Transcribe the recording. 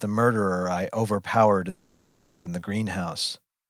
the murderer I overpowered in the greenhouse.